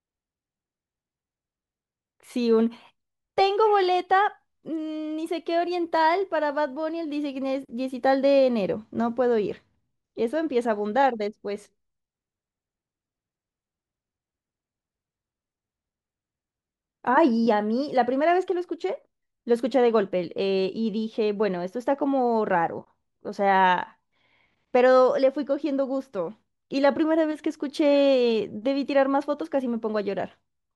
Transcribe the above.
sí, Tengo boleta, mm, ni sé qué oriental para Bad Bunny el 19 diecital de enero. No puedo ir. Eso empieza a abundar después. Ay, y a mí, la primera vez que lo escuché, lo escuché de golpe eh, y dije, bueno, esto está como raro. O sea, pero le fui cogiendo gusto. Y la primera vez que escuché, eh, debí tirar más fotos, casi me pongo a llorar.